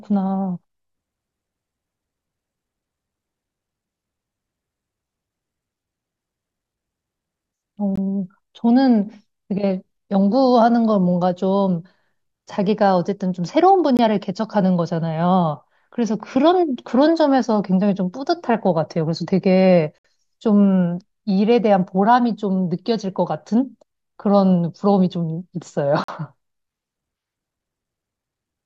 그렇구나. 어, 저는 되게 연구하는 걸 뭔가 좀 자기가 어쨌든 좀 새로운 분야를 개척하는 거잖아요. 그래서 그런, 그런 점에서 굉장히 좀 뿌듯할 것 같아요. 그래서 되게 좀 일에 대한 보람이 좀 느껴질 것 같은 그런 부러움이 좀 있어요.